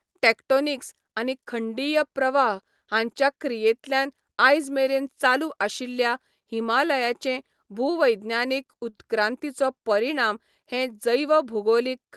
tectonics आनी खंडीय प्रवाह हांच्या क्रियेंतल्यान आयजमेरेन चालू आशिल्ल्या हिमालयाचे भूवैज्ञानिक उत्क्रांतीचो परिणाम हे जैवभूगोलीक